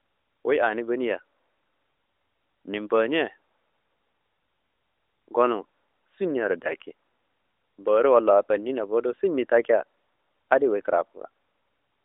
wuyi ani ngoniya nunmboana gonuwu sunnaro daki. Mboaro walluwu a fanniyina bo do sunni takia adi wuyu kirakuwo.